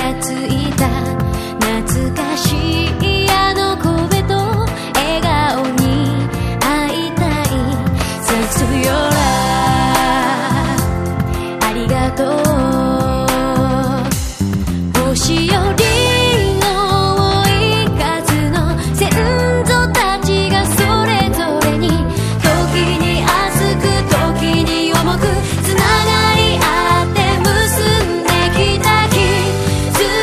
がついた懐かしいあの声と笑顔に会いたい todo.